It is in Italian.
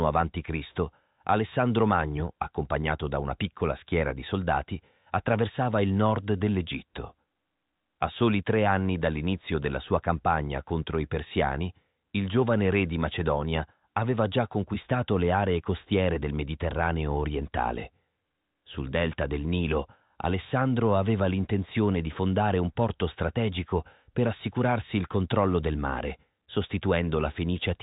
a.C., Alessandro Magno, accompagnato da una piccola schiera di soldati, attraversava il nord dell'Egitto. A soli tre anni dall'inizio della sua campagna contro i persiani, il giovane re di Macedonia aveva già conquistato le aree costiere del Mediterraneo orientale. Sul delta del Nilo, Alessandro aveva l'intenzione di fondare un porto strategico per assicurarsi il controllo del mare, sostituendo la Fenicia